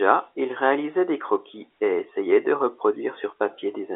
il réalisait des croquis et essayait de reproduire sur papier des